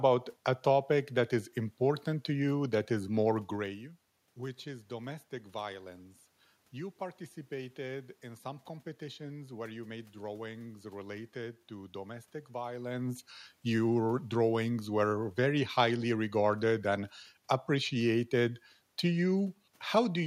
about a topic that is important to you, that is more grave, which is domestic violence. You participated in some competitions where you made drawings related to domestic violence. Your drawings were very highly regarded and appreciated. To you, how do